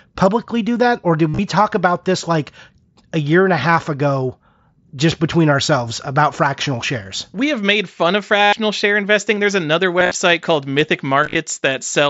publicly do that, or did we talk about this like a year and a half ago just between ourselves about fractional shares. We have made fun of fractional share investing. There's another website called Mythic Markets that sells